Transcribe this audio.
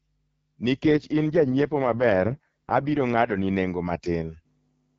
nikech in janyiepo maber, abiro ng'ado ni nengo amtin